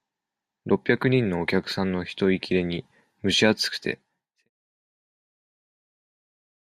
六百人のお客さんの人いきれに、むし暑くて、扇子を使わずにいられない。